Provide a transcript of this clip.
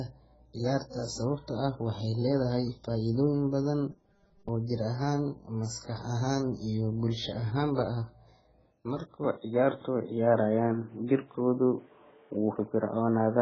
ciyaarta sababtoo ah waxay leedahay faa’iidooyin badan oo jir ahaan, maskax ahaan iyo bulsho ahaanba ah. Marka carruurtu ciyaarayaan, jirkooda wuu firfircoonaadaa